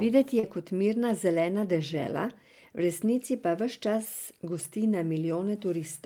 Videti je kot mirna zelena dežela, v resnici pa ves čas gosti na milijone turistov.